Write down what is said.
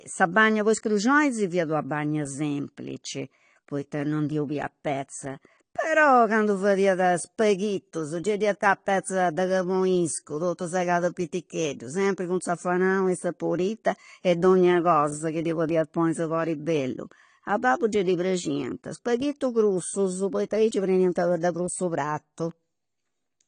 sa bagna po is cruxonis fiat una bagna semplici, poita non ndi 'oliat petza però candu fadiat spaghittus gei ddi ghettat petza de caboniscu totu segat a piticheddu sempri cun zafanau e saporita e donnia cosa chi ddi podiat poniri sabori bellu. A babbu gei ddi praxiant, spaghittus grussus poita aicci preniant de prus su pratu.